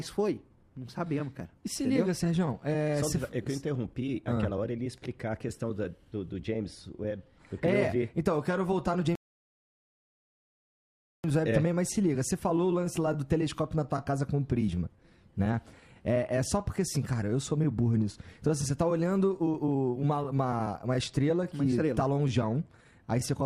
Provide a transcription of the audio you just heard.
foi? Não sabemos, cara. E se Entendeu? liga, Sérgio. É, se... É eu interrompi, ah. aquela hora ele ia explicar a questão da, do, do James Webb. Eu é, Então, eu quero voltar no James Webb é. também, mas se liga, você falou o lance lá do telescópio na tua casa com o prisma, né? É, é só porque assim, cara, eu sou meio burro nisso. Então, assim, você tá olhando o, o, uma, uma, uma, estrela que uma estrela. tá longeão. Aí você